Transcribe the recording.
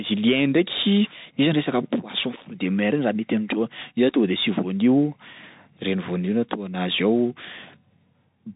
brésilien ndraiky io izy zany resaka poisson fruit de mer reo la mety amindreo any, io zany tonga de asia voanio, reny voanio no atao anazy ao.